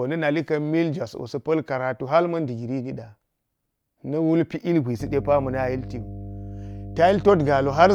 na nalikna moljuwas pal karatu harna degre nida na wulpi ilgwiside pa mana yenittiwu ta yillet galu har